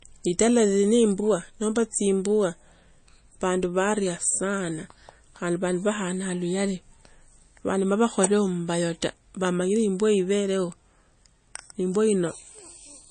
litala lili ne imbwa e naye. no ili mundu mcheni no ili mundu uichile makhuwa mabili muitala imbwa ila manya sa so ili nende makhuwa malayi ta. No ili muitala adafu mundu mubhi abhine imbwa